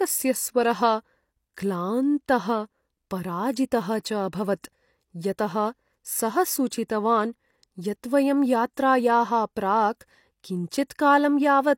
स्वरः क्लान्तः पराजितः च अभवत् यतः सः सूचितवान् यत् वयं यात्रायाः प्राक् किञ्चित्कालं यावत्